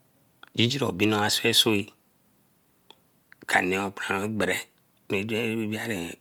digino obinoo asuesue ka nee okparanwo ogbere tojuare